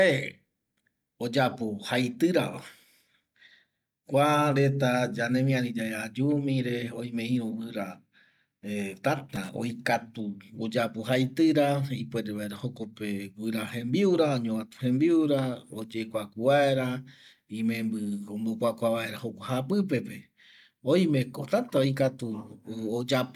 yae oyapo jaitirava, kua reta ñanemiari yave ayumire, oime iru guira täta oikatu oyapo jaitira ipuere vaera jokope guira jeimbiura, oñovatu jeimbiura, oyekuaku vaera, imembi ombokuakua vaera jokua japipepe, oimeko täta oikatu oyapo